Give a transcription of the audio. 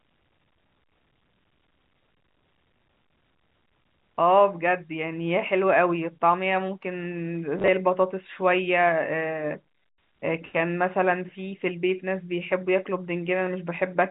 اه بجد يعني هي حلوة قوي الطعمية ممكن زي البطاطس شوية آه، آه، كان مثلا في في البيت ناس بيحبوا ياكلوا بدنجان انا مش بحب